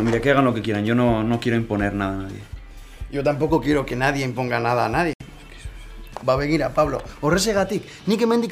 mira, que hagan lo que quieran. Yo no, no quiero imponer nada a nadie. Yo tampoco quiero que nadie imponga nada a nadie. Va a venir a Pablo, horrezegatik, nik si